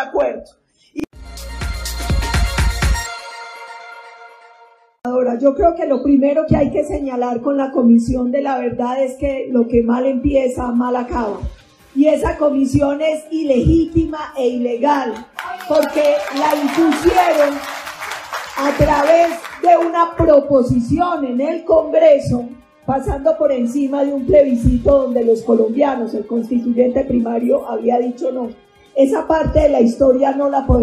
acuerdo. Ahora, yo creo que lo primero que hay que señalar con la Comisión de la Verdad es que lo que mal empieza, mal acaba. Y esa comisión es ilegítima e ilegal, porque la impusieron a través de una proposición en el Congreso pasando por encima de un plebiscito donde los colombianos, el constituyente primario, había dicho no. Esa parte de la historia no la